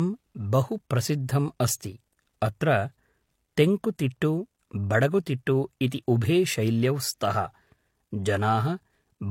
बहु प्रसिद्धम् अस्ति अत्र तेंकुतिट्टु बडगुतिट्टु इति उभे शैल्यौ स्तः जनाः